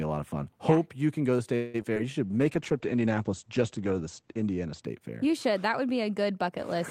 be a lot of fun. Hope you can go to the state fair. You should make a trip to Indianapolis just to go to the Indiana State Fair. You should. That would be a good bucket list